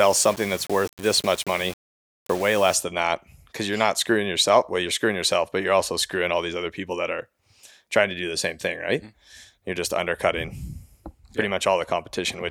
sell something that's worth this much money for way less than that. Cause you're not screwing yourself. Well, you're screwing yourself, but you're also screwing all these other people that are trying to do the same thing, right? Mm-hmm. You're just undercutting pretty yeah. much all the competition, which